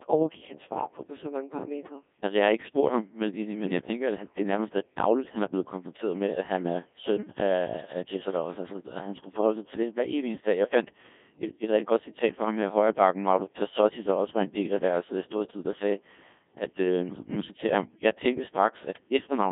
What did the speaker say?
overgik han svar på, på så mange parametre. Altså, jeg har ikke spurgt ham, Maldini, men jeg tænker, at han, det er nærmest er dagligt, han er blevet konfronteret med, at han er søn af, af Jesser der også, altså, at han skulle forholde sig til det hver evig eneste dag. Jeg fandt et, et rigtig godt citat fra ham her højrebakken, Mauro Tassotti, der også var en del af deres øh, store tid, der sagde, at, øh, nu, nu citerer jeg, jeg tænkte straks, at efternavnet